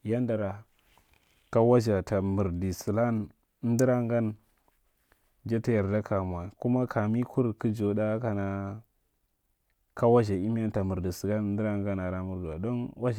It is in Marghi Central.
Yandara ka wastha ta midi salakan amdara ngan, jata yard aka mwa wa. Kuma ka mi kur kag jauda kana ka wastha imi ta mird sagan, amdaɗra ngan ada mirdi wa don wastha